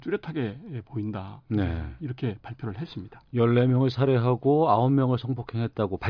뚜렷하게 예, 보인다. 네. 이렇게 발표를 했습니다. 14명을 살해하고 9명을 성폭행했다고